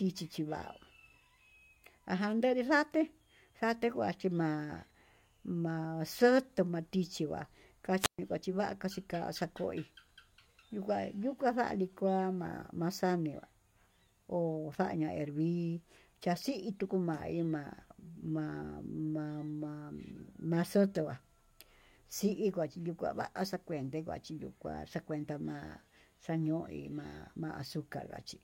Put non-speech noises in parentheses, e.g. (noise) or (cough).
chichi chivanruu aján neri xa'a te'e njate kuachí ma'á ma'a xoto machiti va'á kachi nikaxhi va'a kaxhika xakoí, yukua yukuaxanrí kuá ho ma'a maxaniuu ma'á (hesitation) xania ervir chaxi tuku mayii ma-ma-ma- mama maxoto'á xhii inka kuxhiva vaxhiá kuente kuaxiyo'o kuá xakuenta ma'á xaño'o he ma'á ma'á azucár chí.